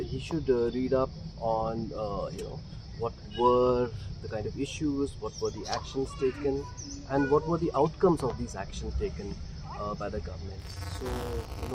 he should uh, read up on uh, you know what were the kind of issues what were the actions taken and what were the outcomes of these actions taken uh, by the government so you know